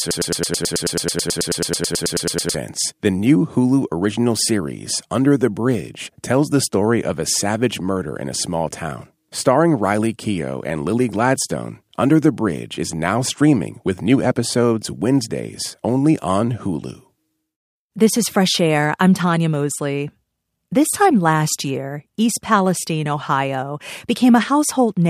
events, the new Hulu original series, Under the Bridge, tells the story of a savage murder in a small town. Starring Riley Keough and Lily Gladstone, Under the Bridge is now streaming with new episodes Wednesdays only on Hulu. This is Fresh Air. I'm Tanya Mosley. This time last year, East Palestine, Ohio, became a household